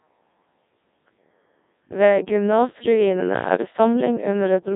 Ved gymnasruinene er det samling under et